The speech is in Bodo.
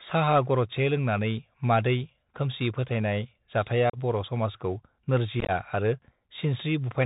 साहा गरदसे लोंनानै मादै खोमसि फोथायनाय जाथाया बर समाजखौ नोरजिया आरो सिनस्त्रि